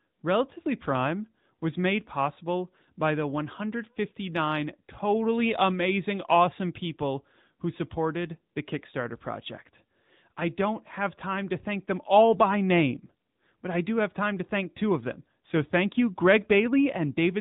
Relatively Prime was made possible by the 159 totally amazing, awesome people who supported the Kickstarter project. I don't have time to thank them all by name, but I do have time to thank two of them. So thank you, Greg Bailey and David